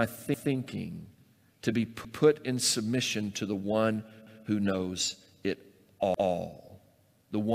thinking to be put in submission to the one who knows it all, the